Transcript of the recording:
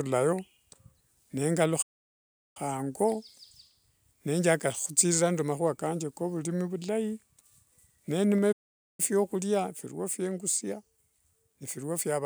nerulayo nenjakukha ango nenjaka khuthiririra nde makhua kanje ka vurimi vulai nerima phiakhuria phirio fya ngusia ni phirio phia